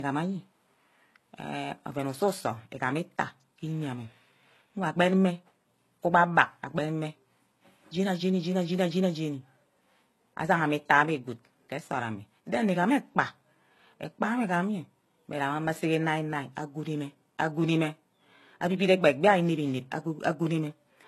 nnigama nye enh oven ususor igame ita ge imia- ame ngwa aben mme akuba biak agben mmeh jeni ajem, jeni ajemi jeni ajeni asuha ma ita wor gbe good ke nsort ame then igameh ekpa, ekpa wor igam meh abe nna amang mme ase ke ninai aguni mme,